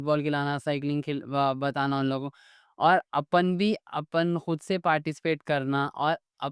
فوٹبال کھلانا، سائیکلنگ بتانا ان لوگوں۔ اور اپن بھی اپن خود سے پارٹیسپیٹ کرنا اور